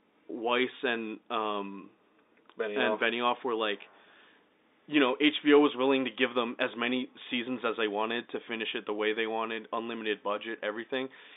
Weiss and um, Benioff. and Benioff were like, you know, HBO was willing to give them as many seasons as they wanted to finish it the way they wanted, unlimited budget, everything,